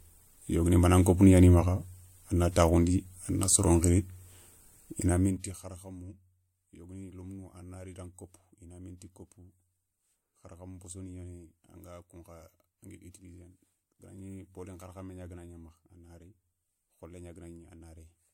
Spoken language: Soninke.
yogoni banan kopouni gnani makha inda takhoundi a na soron khiri i na mini ti kharakhamou yogoni lémounou a na ri daηa kopou i na minni ti kopou. Kharakhan nposso ni yani anga kounkha angui utiliséne, ganagni polin nkharakhamé gnaga makha a na réyi. kholé gna gana gni a na réyi.